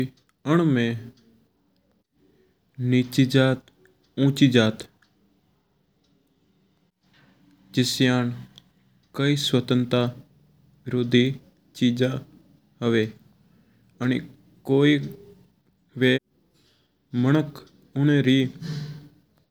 इणमा उच्चु जाट नीच जाट जतो कई विरोधी चीजा हुया है। कोई मिनक्क